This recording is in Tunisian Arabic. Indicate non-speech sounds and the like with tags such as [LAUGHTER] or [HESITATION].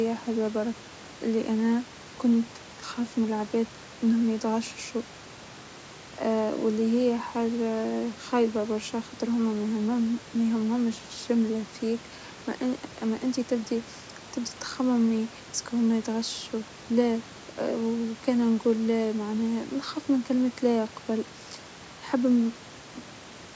أغيره أو شي أنا ندمانة عليه بالماضي ،أنا الحمد لله راضية تمام الرضا عن حياتي الماضية، وحياتي الحالية وأن شاء الله عن حياتي ال-القادمة ،بعد [HESITATION] إني أغير شي لا كل شي [HESITATION] صار